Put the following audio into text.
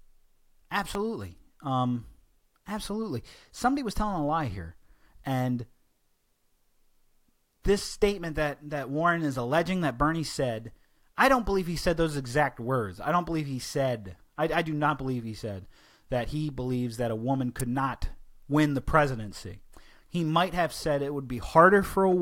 absolutely, um, Absolutely. Somebody was telling a lie here. And this statement that, that Warren is alleging that Bernie said, I don't believe he said those exact words. I don't believe he said, I, I do not believe he said that he believes that a woman could not win the presidency. He might have said it would be harder for a